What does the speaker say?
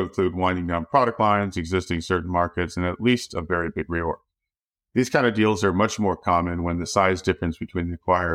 include winding down product lines, existing certain markets, and at least a very big reorg. These kind of deals are much more common when the size difference between the acquirer